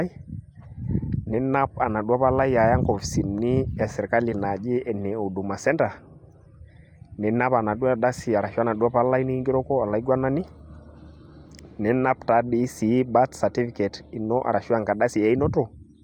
ninap aya inkopisini esirkali naji ene huduma center, ninap endauoo ardasi ashu enaduo palai nikigeroko olaiguanani, ninap taa dii sii birth certificate ino arshu enkardasi einoto,